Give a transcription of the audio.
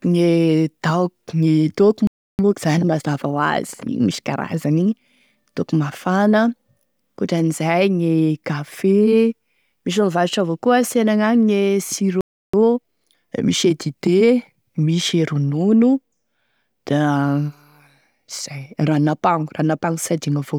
Gne taoky gne toaky moa koa zany mazava ho azy misy karazany iny, toaky mafana, ankoatran'izay gne kafe, misy avao koa mivarotry ansena agny gne sirop da misy e dite, da misy e ronono da zay, ranon'ampango, ranon'ampango sy adigno avao